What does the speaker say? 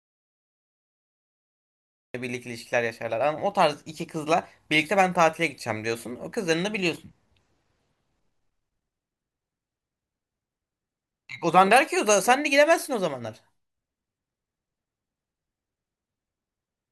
günübirlik ilişkiler yaşarlar. Ama o tarz iki kızla birlikte ben tatile gideceğim diyorsun. O kızlarını da biliyorsun. E, O zaman der ki o zaman sen de gidemezsin o zamanlar.